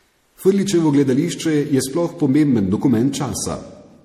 Frljićevo gledališče je sploh pomemben dokument časa.